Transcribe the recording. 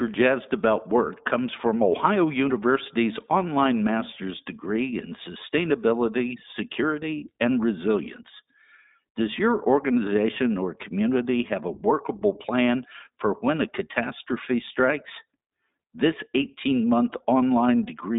for Jazzed About Work comes from Ohio University's online master's degree in sustainability, security, and resilience. Does your organization or community have a workable plan for when a catastrophe strikes? This 18 month online degree